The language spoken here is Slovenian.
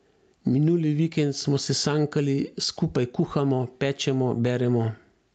Minuli vikend smo se sankali, skupaj kuhamo, pečemo, beremo.